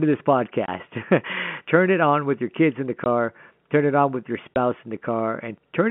to this podcast. turn it on with your kids in the car, turn it on with your spouse in the car, and turn